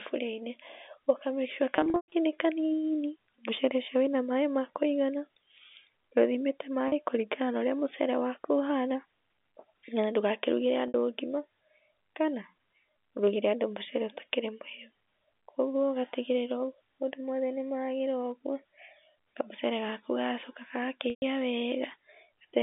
thuburia-inĩ ũka make sure kamwaki nĩ kanini mũcere ũcio wĩna maĩ ma kũigana, nĩ ũthimĩte maĩ kũringana na ũrĩa mũcere waku ũhana, na ndũgakĩrũgĩre andũ ngima, kana ũrũgĩre andu mucere utarĩ mũhĩu kwa ũguo ũgatigĩrĩra maũndũ mothe nĩmagĩra ũguo kamũcere gaku gagacoka gagakĩhĩa wega,